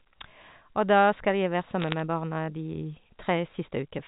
Og da skal jeg være sammen med barna de tre siste uker